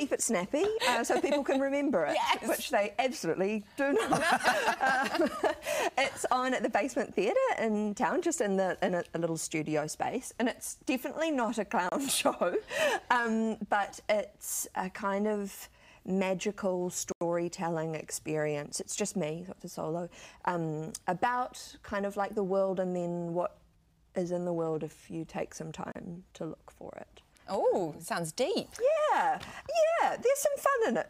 keep it snappy uh, so people can remember it, yes. which they absolutely do not. um, it's on at the Basement Theatre in town, just in the in a, a, little studio space, and it's definitely not a clown show. Um, um, but it's a kind of magical storytelling experience. It's just me, Dr. Solo, um, about kind of like the world and then what is in the world if you take some time to look for it. Oh, sounds deep. Yeah, yeah, there's some fun